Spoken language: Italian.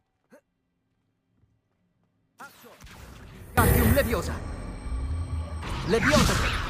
Azzo! Gardium Leviosa! Le biotope!